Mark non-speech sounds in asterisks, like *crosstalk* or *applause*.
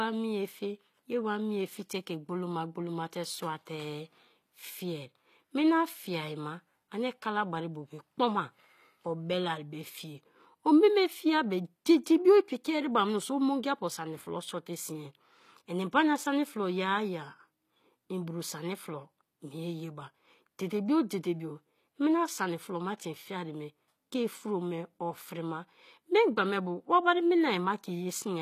mie fi, ye wa mie fi te ke gboloma gboloma te ke *noise* sua te fie; mina fiai ma ani kalabari bo be kpoma obeleai be fie, o meme fie be be, dede bio i piki ereba mioso omogiapu sani flo sor te sien, ini mbana sani flo yea yea i buru sani flo mie ye ba; dede bio, dede bio mina sani flo ma te infiai ye me ke fro me ofrima; memgba me bio wa bari minai ma ke ye siai